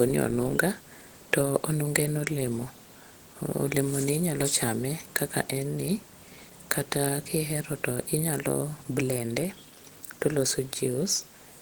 ni onunga to onunga en olemo. Olemoni inyalo chame kaka en ni, kata kihero tinyalo blend e toloso jius